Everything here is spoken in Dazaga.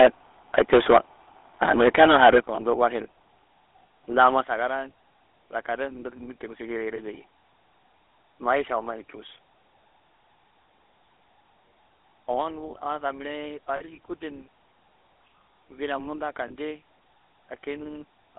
za cussu amêrikena hunduu ru basin tinda amma sagaraa zaka ref ndir tigisigi re bêi maiša huma ni cus. Ogon furãsa mire paris kûlir vila munda ka dii lakin